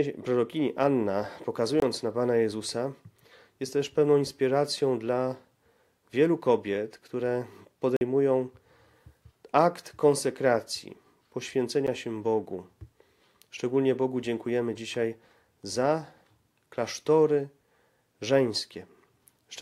prorokini Anna, pokazując na Pana Jezusa, jest też pewną inspiracją dla wielu kobiet, które podejmują Akt konsekracji, poświęcenia się Bogu. Szczególnie Bogu dziękujemy dzisiaj za klasztory żeńskie,